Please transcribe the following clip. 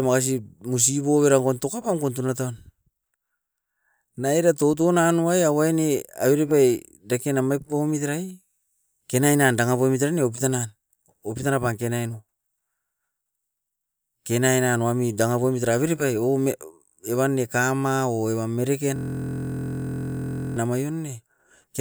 makasi musi bouera kuantoka pan kuantona taun. Na era tutunan noai awaini averepai deken namai poumit erai kenai nan danga poimit era ne opitan nan. Opitan apan keneinu. Kenain nan wami danga poimit era abiripai oume evan ne kamma ou evam mirikin. baina maion ne